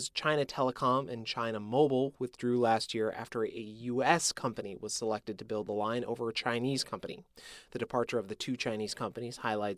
China Telecom and China Mobile withdrew last year after a U.S. company was selected to build the line over a Chinese company. The departure of the two Chinese companies highlights